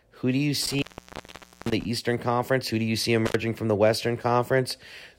Who do you Eastern Conference? Who do you see emerging from the Western Conference?